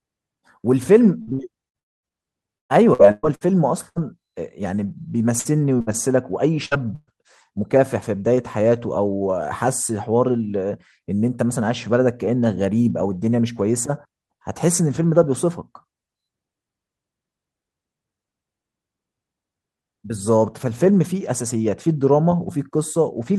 والفيلم ايوه يعني هو الفيلم اصلا آه، يعني بيمثلني ويمثلك واي شاب مكافح في بدايه حياته او حس حوار ال- ان انت مثلا عايش في بلدك كانك غريب او الدنيا مش كويسه هتحس ان الفيلم ده بيوصفك بالظبط فالفيلم فيه اساسيات فيه الدراما وفيه القصه وفيه